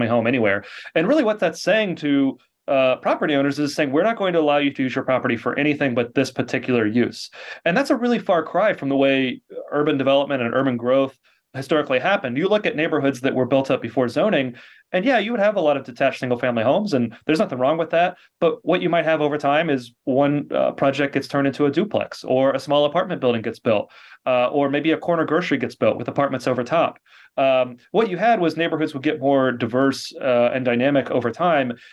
home anywhere. And really, what that's saying to uh, property owners is saying we're not going to allow you to use your property for anything but this particular use and that's a really far cry from the way urban development and urban growth historically happened. You look at neighborhoods that were built up before zoning, and yeah, you would have a lot of detached single family homes, and there's nothing wrong with that. But what you might have over time is one uh, project gets turned into a duplex, or a small apartment building gets built, uh, or maybe a corner grocery gets built with apartments over top. Um, what you had was neighborhoods would get more diverse uh, and dynamic over time,